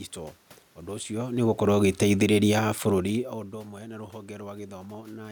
ndigito, ũndũ ũcio nĩũkũhota gũteithĩrĩria bũrũri o ũndũ ũmwe na rũhonge rwa gĩthomo na